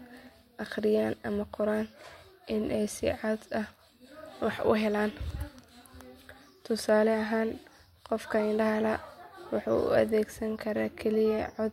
akhriyaan ama qoraan in ay si cod ah wax u helaan. Tusaale ahaan qof indhaha la’ waxa uu adeegsan karaa kaaliye cod